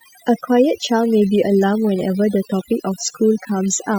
a quiet child may be alarmed whenever the topic of school comes up